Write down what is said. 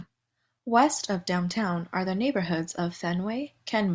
West of downtown are the neighborhoods of Fenway Kenmore,